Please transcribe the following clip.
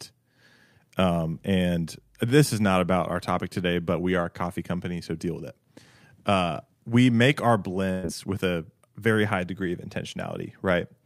Um, and this is not about our topic today, but we are a coffee company, so deal with it. Uh, we make our blends with a very high degree of intentionality, right?